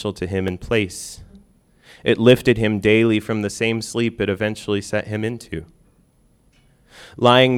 to him in place. It lifted him daily from the same sleep it eventually set him into. Lying